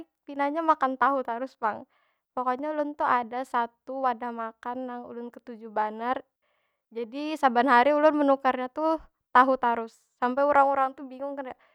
pinanya makan tahu tarus pang. Pokonya ulun tu ada satu wadah makan nang ulun ketujui banar. Jadi saban hari ulun menukarnya tuh tahu tarus. Sampe urang- urang tu bingung, kada